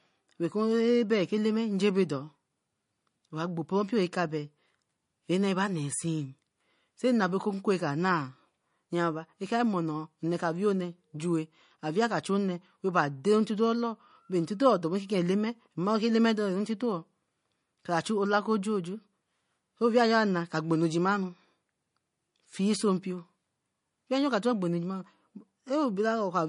ra ku Eleme njebedor. Bagbo imporoo mpio eka bae, oba nee nsin. Sai nabe kun kwe kra nah, nyia ba kie monor nne ka wee onee jueh, awia ka chu onee ra ka dey ntito lor ntito dorbo nkiken Eleme. Maku oku Eleme dorin ntito oo, kra chu olakojuoju. Eka gbonu jimaru fiesompio. Awii yon ka gbo enu jimaru oka